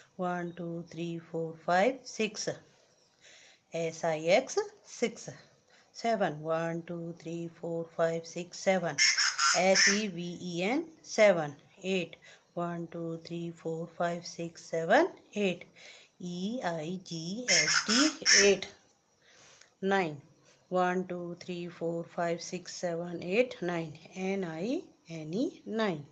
4 six 6 seven 8 eigst 8 9 one two three four five six seven s e v e n seven eight one two three four five six seven eight e i g s t eight nine 1 2 3 4 5 6 7 8 9 n i n e 9